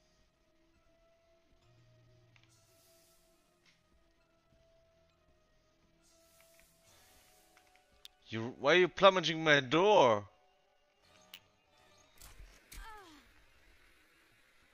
You, why are you plummeting my door?